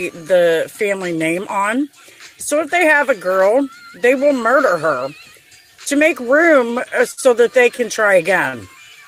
the family name on. So if they have a girl, they will murder her to make room uh, so that they can try again.